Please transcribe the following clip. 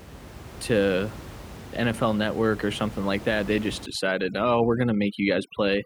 to NFL Network or something like that, they just decided, oh, we're going to make you guys play